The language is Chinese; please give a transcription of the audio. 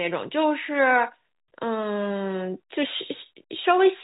那种，就是嗯，就是稍微细